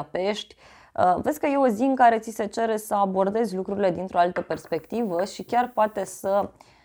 pești. Uh, vezi că e o zi în care ți se cere să abordezi lucrurile dintr-o altă perspectivă și chiar poate să